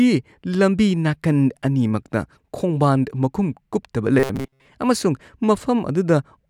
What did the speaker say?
ꯂꯝꯕꯤ ꯅꯥꯀꯟ ꯑꯅꯤꯃꯛꯇ ꯈꯣꯡꯕꯥꯟ ꯃꯈꯨꯝ ꯀꯨꯞꯇꯕ ꯂꯩꯔꯝꯃꯤ ꯑꯃꯁꯨꯡ ꯃꯐꯝ ꯑꯗꯨꯗ